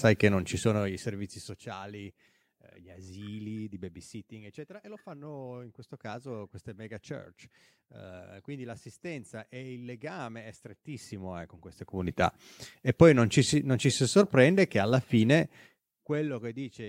sai che non ci sono i servizi sociali eh, gli asili di babysitting, eccetera, e lo fanno in questo caso queste mega church. Eh, quindi l'assistenza e il legame è strettissimo eh, con queste comunità. E poi non ci, si, non ci, si, sorprende che alla fine quello che dice